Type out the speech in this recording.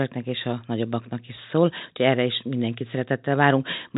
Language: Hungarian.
és a nagyobbaknak is szól, úgyhogy erre is mindenkit szeretettel várunk.